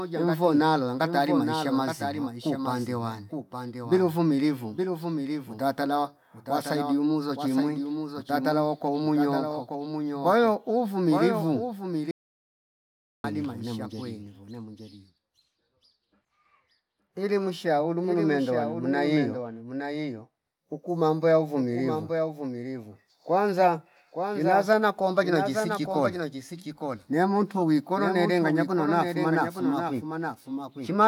moja ngati imvo nalo langa tayali maisha mazima kupande wane bilu uvumilivu utatala wa- wasaidimuzo chimwi utatala wa kwaumu nyonko kwa hio uvumilivu kwenevo ne mwenjilia. Ili mushaulu mulu mende wane muna hiyo uku mambo ya uvuimilivu kwanza nginazana kwamba kino chisiki kole neyamuntu wi kolo nele nganya konona nafuma nafuma kwi chima